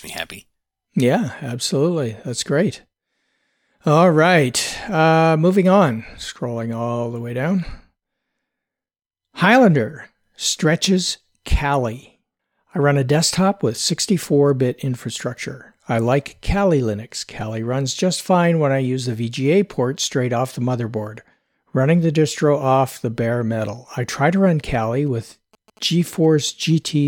me happy. Yeah, absolutely. That's great. All right. Uh, moving on, scrolling all the way down. Highlander stretches Kali. I run a desktop with 64 bit infrastructure. I like Kali Linux. Kali runs just fine when I use the VGA port straight off the motherboard, running the distro off the bare metal. I try to run Kali with GeForce